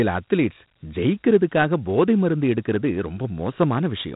சில அத்லீட்ஸ் ஜெயிக்கிறதுக்காக போதை மருந்து எடுக்கிறது ரொம்ப மோசமான விஷயம்